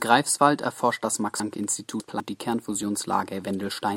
Greifswald erforscht das Max-Planck-Institut die Kernfusionsanlage Wendelstein